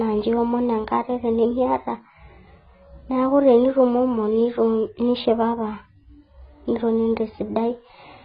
naa ninche iomon enkare tinimiata. Neaku tinitumomo naa ishipapa nitonini te sidai